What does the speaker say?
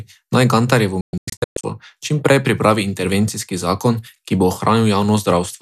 naj Gantarjevo ministrstvo čim prej pripravi intervencijski zakon, ki bo ohranil javno zdravstvo.